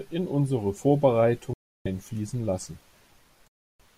in unsere Vorbereitungen einfließen lassen.